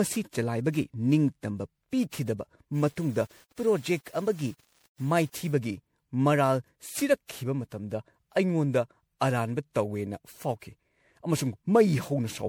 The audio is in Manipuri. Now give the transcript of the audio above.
ꯃꯁꯤ ꯆꯂꯥꯏꯕꯒꯤ ꯅꯤꯡꯇꯝꯕ ꯄꯤꯈꯤꯗꯕ ꯃꯇꯨꯡꯗ ꯄ꯭ꯔꯣꯖꯦꯛ ꯑꯃꯒꯤ ꯃꯥꯏꯊꯤꯕꯒꯤ ꯃꯔꯥꯜ ꯁꯤꯔꯛꯈꯤꯕ ꯃꯇꯝꯗ ꯑꯩꯉꯣꯟꯗ ꯑꯔꯥꯟꯕ ꯇꯧꯋꯦꯅ ꯐꯥꯎꯈꯤ ꯑꯃꯁꯨꯡ ꯃꯩ ꯍꯧꯅ